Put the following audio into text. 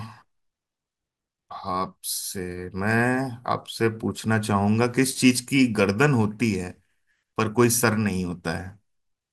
आपसे मैं आपसे पूछना चाहूंगा किस चीज की गर्दन होती है पर कोई सर नहीं होता है